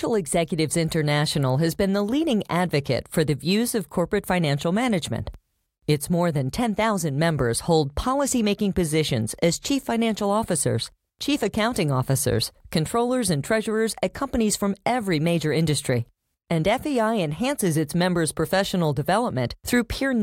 Executives International has been the leading advocate for the views of corporate financial management. Its more than 10,000 members hold policy-making positions as chief financial officers, chief accounting officers, controllers, and treasurers at companies from every major industry. And FEI enhances its members' professional development through peer